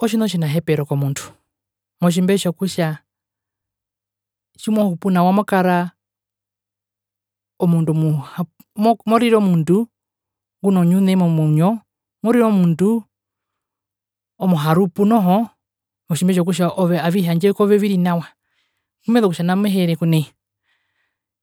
otjina otjinahepero komundu, motjimbe tjokutja, tjimohupu nawa mokara omundu omuwa, morire omundu nguna onjune momuinjo, morire omundu omuharupu noho motjimbe tjokutja avihe kove viri nawa. pumezu okutja nao meheere ku nai,